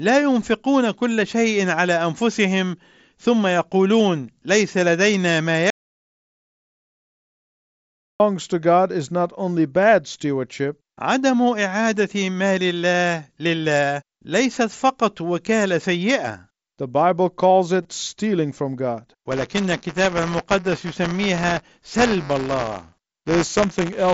لا ينفقون كل شيء على أنفسهم ثم يقولون ليس لدينا ما belongs to God is not only bad stewardship. عدم إعادة مال الله لله ليست فقط وكالة سيئة. The Bible calls it stealing from God. ولكن الكتاب المقدس يسميها سلب الله. There is something else